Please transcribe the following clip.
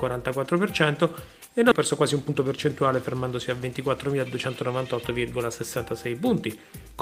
dell'1,44%, il nostro perso quasi un punto percentuale fermandosi a 24.298,66 punti.